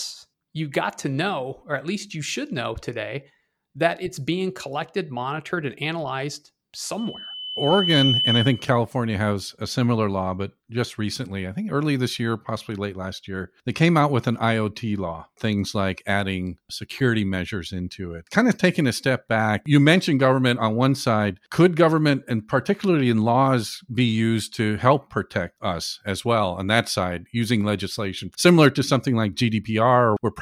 you got to know, or at least you should know today, that it's being collected, monitored, and analyzed somewhere. Oregon and I think California has a similar law, but just recently, I think early this year, possibly late last year, they came out with an IoT law, things like adding security measures into it. Kind of taking a step back, you mentioned government on one side. Could government, and particularly in laws, be used to help protect us as well on that side using legislation, similar to something like GDPR, where